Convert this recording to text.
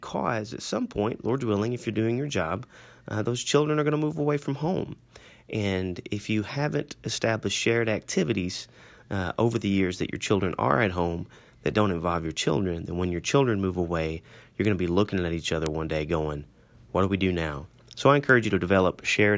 because at some point, Lord willing, if you're doing your job, uh, those children are going to move away from home. And if you haven't established shared activities uh, over the years that your children are at home that don't involve your children, then when your children move away, you're going to be looking at each other one day going, What do we do now? So I encourage you to develop shared